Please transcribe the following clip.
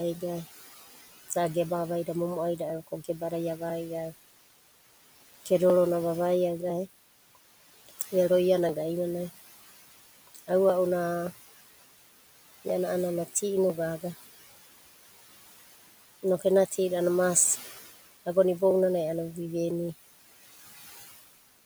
vavaigae, da geba vaida momo'aida ero ko gebadai avaigae, kedorona vavaia gae veroiana gainanai aua'una iana a'ana ti inu gaga. Inoku ena tida a'ana mas agona ibounanai a'ana viveni.